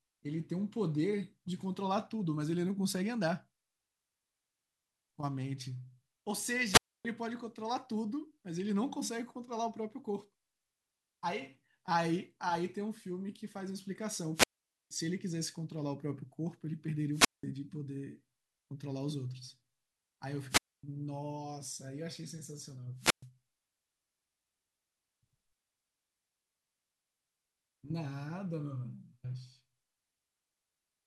ele tem um poder de controlar tudo, mas ele não consegue andar com a mente. Ou seja, ele pode controlar tudo, mas ele não consegue controlar o próprio corpo. Aí, aí, aí tem um filme que faz uma explicação se ele quisesse controlar o próprio corpo, ele perderia de poder controlar os outros. Aí eu fiquei, nossa, aí eu achei sensacional, Nada, mano.